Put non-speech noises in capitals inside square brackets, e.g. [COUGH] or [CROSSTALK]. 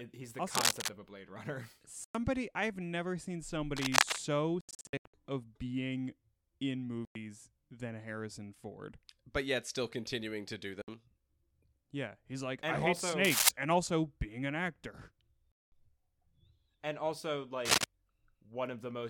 he's the also, concept of a Blade Runner. [LAUGHS] Somebody I've never seen somebody so sick of being in movies than Harrison Ford, but yet still continuing to do them. Yeah, he's like, and I also, hate snakes, and also being an actor, and also like one of the most